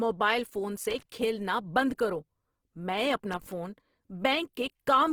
Mobile phone سے کھیلنا بند کرو۔ میں اپنا فون بینک کے کام